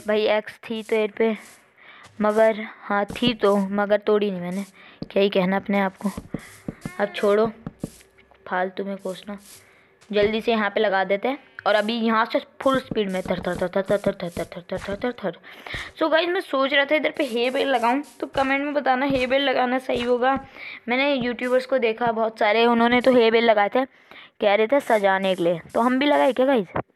भाई एक्स थी तो इन पर मगर हाँ थी तो मगर तोड़ी नहीं मैंने क्या ही कहना अपने आप को अब छोड़ो फालतू में कोसना जल्दी से यहाँ पे लगा देते हैं और अभी यहाँ से फुल स्पीड में थर थर थर थर थर थर थर थर थर थर थर थर सो गाइज मैं सोच रहा था इधर पे हेयर बेल लगाऊँ तो कमेंट में बताना हेयर बेल लगाना सही होगा मैंने यूट्यूबर्स को देखा बहुत सारे उन्होंने तो हेयर बेल लगाए थे कह रहे थे सजाने के लिए तो हम भी लगाए क्या गाइज